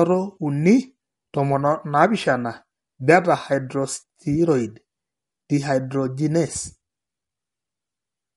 uni tomon onaapishana beta hydroxysteroid dehydrogenase?